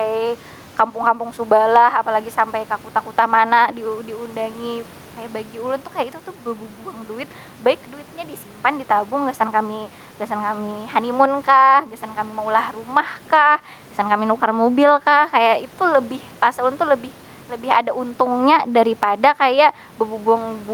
kampung- kampung subalah, apa lagi sampai ka kuta- kuta mana diundangi. Kaya bagi ulun tu kaytu tu babubuang duit. Baik duitnya disimpan, ditabung, gasan kami gasan kami honey moon kah, gasan kami maulah rumah kah, gasan kami nukar mobil kah? Kaya itu lebih, asa ulun tu lebih- lebih ada untungnya daripada kaya bebebuang-